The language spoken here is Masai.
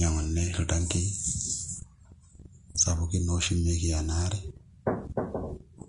pinyang'uni iltankii sapukin oshumieki enaare,